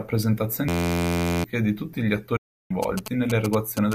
rappresentazioni di tutti gli attori coinvolti nell'erogazione del